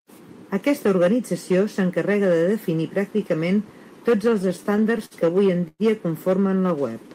Aquesta organització s'encarrega de definir pràcticament tots els estàndards que avui en dia conformen la web.